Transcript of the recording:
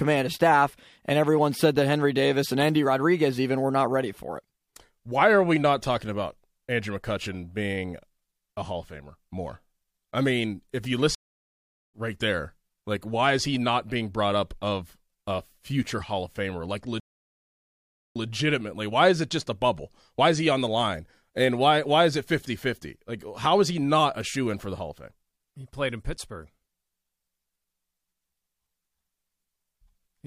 command a staff, and everyone said that Henry Davis and Endy Rodriguez even were not ready for it. Why are we not talking about Andrew McCutchen being a Hall of Famer more? I mean, if you listen right there, like why is he not being brought up of a future Hall of Famer? Like legitimately, why is it just a bubble? Why is he on the line? And why why is it 50-50? Like how is he not a shoe in for the Hall of Fame? He played in Pittsburgh.